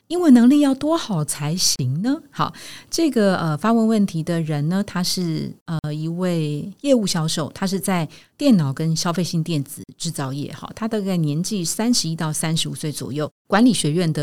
英文能力要多好才行呢？好，这个呃发问问题的人呢，他是呃一位业务销售，他是在电脑跟消费性电子制造业。好，他大概年纪三十一到三十五岁左右，管理学院的